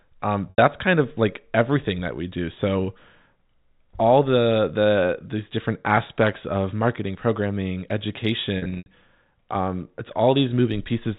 um, that's kind of like everything that we do. So all the the these different aspects of marketing, programming, education, um, it's all these moving pieces